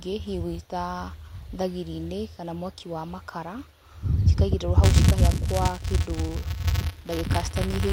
hihi ũguo ta thagĩri-inĩ kana mwaki wa makara, cikaigĩrwo hau cikahĩa gwa kĩndũ ndagĩka citanyihĩire